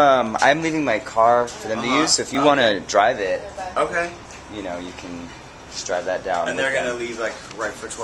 um I'm leaving my car for them uh -huh. to uh-huh. use. So if you okay. want to drive it, okay, you know you can just drive that down. And they're gonna leave like right for